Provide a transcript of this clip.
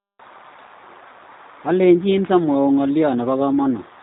anegitchin sa mwaun ngalyo nebo kamanut